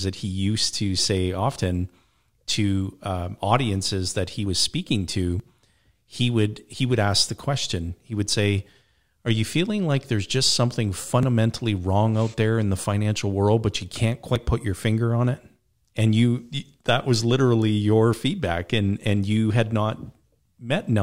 that he used to say often to um, audiences that he was speaking to, he would he would ask the question. He would say, "Are you feeling like there's just something fundamentally wrong out there in the financial world, but you can't quite put your finger on it?" And you that was literally your feedback, and and you had not met